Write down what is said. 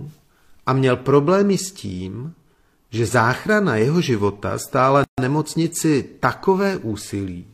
a měl problémy s tím, že záchrana jeho života stála nemocnici takové úsilí